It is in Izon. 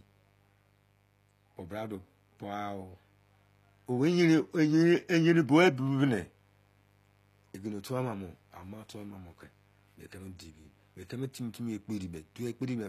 bo bra doh pa-oh yain bua bua mene zinifa ana mor me keme dibi dduwel kpe